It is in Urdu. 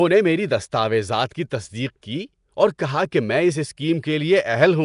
نے میری دستاویزات کی تصدیق کی اور کہا کہ میں اس اسکیم کے لیے اہل